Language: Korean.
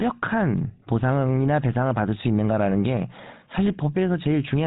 완벽한 보상이나 배상을 받을 수 있는가라는 게 사실 법에서 제일 중요한